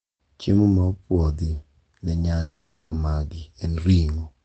Chiemo ma opuodhi ne nyasi makamagi en ring`o.